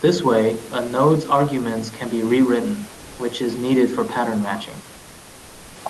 This way, a node's arguments can be rewritten, which is needed for pattern matching.